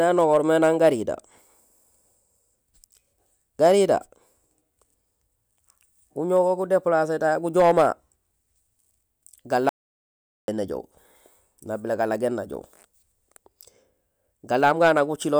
yanogoor mé nag garira. Garira uñoow go gu déplacé tahé gujoow ma, galaam néjoow, nabilé galagéén najoow. Galaam gagu nak gucilool